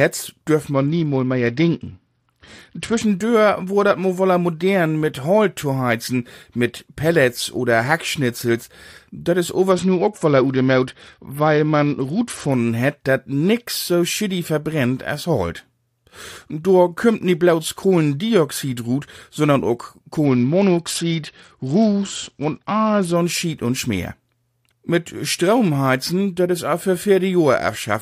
Briketts dürft man nie mal mehr denken. Zwischendür wurde mo woller modern mit Hall zu heizen, mit Pellets oder Hackschnitzels. Das is owas nu ook woller ude Maut, weil man Rut gefunden het, dat nix so shitty verbrennt as Holt. Da kümmt nie blauts Kohlendioxid rut, sondern auch Kohlenmonoxid, Ruß und a so'n Schied und Schmeer mit Stromheizen, das is a für vierte Jahre abschafft